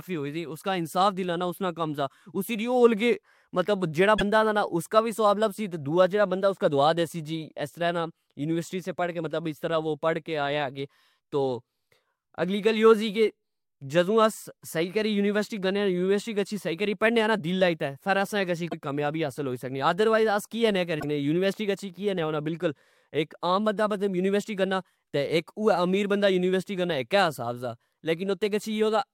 ہوئی سی اسنا انصاف دلانا اسنا کم سا اسی اول گے مطلب جیڑا بندا دا نا اسکا وی سواب لبسی دوا بندا اسکی دعا دیسی جی ایسطرع نا یونیوسرٹی سے پڑ کہ اسطرو او پڑھ کہ آیا اگے تو اگلی گل یو سی کہ جدو آس سہی کری یونیورٹی گنے, آ سہی کری پڑنے آ نا دل لائی تہ تا اسا کی کوئی کامیابی حاصل ہوئی سکنی ادا رائزآس کیا نے کری سکنے یونیورسٹی گطھی کیا نے ہونا اک عام بندا مطلب یوننورسٹی گناتہ اک اوہ امیر بندا یونیورسٹی گنا اوہہ اکہ حساب سا لیکن اتھہ گچھی یو دا